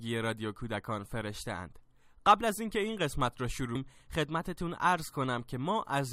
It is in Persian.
رادیو کودکان فرشتند قبل از اینکه این قسمت را شروع خدمتتون عرض کنم که ما از